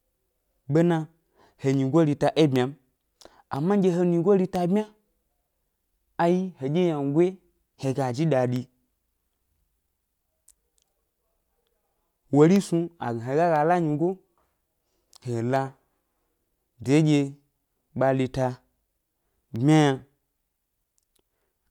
ɓena he nyigo rita é byma m, ama ndye he nyigo rita byma, ai hedye ynangoyi he ga ji dadi, wori snu a gna he ga ga la nyigo, he la deɗye ɓa rita byma yna,